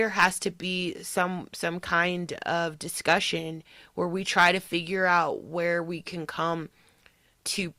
there has to be some some kind of discussion where we try to figure out where we can come to